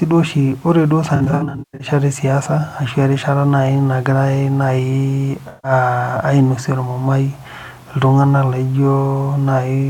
duo oshi ore duo sanisana naa erishata e siasa arashu erishata duo nai nagirai nai aa ainosie ormumai iltung'anak laijo nai